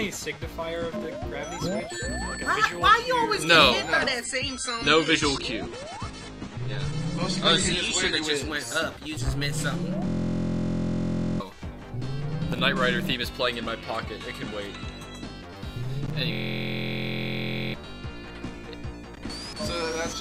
any signifier of the gravity switch? Like why, why you always no. get hit by that same song? No bitch. visual cue. Yeah. Most oh, so you should have just went up. You just missed something. no. The Knight Rider theme is playing in my pocket. It can wait. Anyway that's